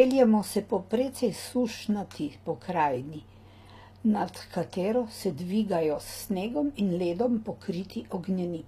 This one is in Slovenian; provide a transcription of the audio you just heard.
Peljemo se po precej sušnati pokrajini, nad katero se dvigajo s snegom in ledom pokriti ognjeniki.